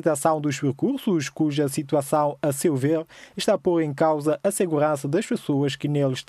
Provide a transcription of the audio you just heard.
reabilitação dos percursos, cuja situação, a seu ver, está a pôr em causa a segurança das pessoas que neles